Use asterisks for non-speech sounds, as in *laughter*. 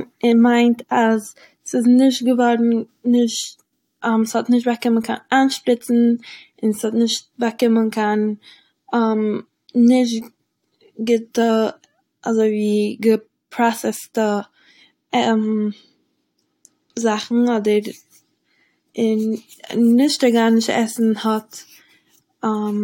מיינט אז ס'איז נישט געווארן נישט *hesitation* ס'האט נישט באקומען קיין איינשפריצן און ס'האט נישט באקומען קיין *hesitation* נישט גוטע אזוי ווי געפראסעסטע *hesitation* אים *hesitation* זאכן אדער און נישט ארגאנישע עסן האט